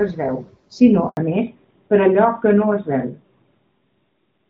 que es veu, sinó, a més, per allò que no es veu.